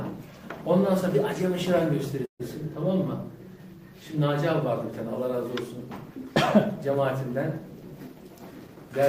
Ondan sonra bir acemi şiran gösterirsin. Tamam mı? Şimdi Naci abi vardı bir tane Allah razı olsun. cemaatinden. Der